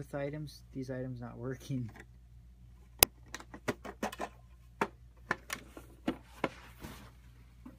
with items, these items not working?